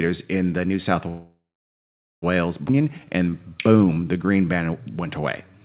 leaders in the New South Wales union, and boom, the Green Ban went away.